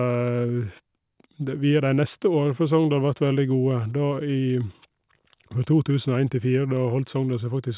de via De neste åra for Sogndal vart veldig gode, da i fra to tusen og en til fire, da holdt Sogndal seg faktisk